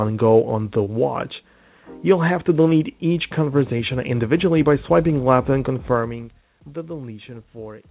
one go on the watch you'll have to delete each conversation individually by swiping left and confirming the deletion for